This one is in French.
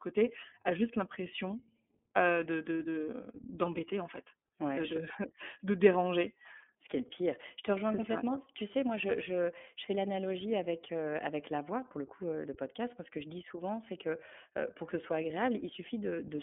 côté a juste l'impression de d'embêter en fait, de, déranger. Ce qui est le pire. Je te rejoins complètement. Tu sais, moi, je, je, je fais l'analogie avec, euh, avec la voix, pour le coup, euh, de podcast. Parce que je dis souvent, c'est que euh, pour que ce soit agréable, il suffit de,